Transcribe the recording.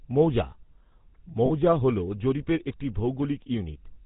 মৌজা, মৌজা হলো জরিপের একটি ভৌগোলিক ইউনিট